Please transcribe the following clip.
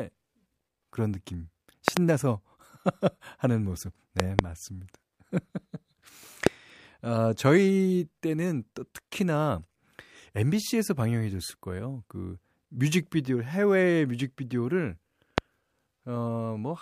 그런 느낌 신나서 하는 모습. 네 맞습니다. 아, 저희 때는 또 특히나 MBC에서 방영해줬을 거예요. 그 뮤직비디오 해외 뮤직비디오를 어뭐